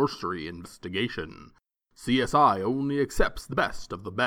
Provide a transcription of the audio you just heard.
Sorcery Investigation. CSI only accepts the best of the